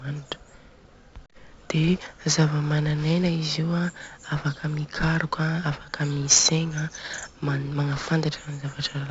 de zava-mananegna izy Io an de afaka mikaroka afaka misegna an, m- magnafantatra ny zavatra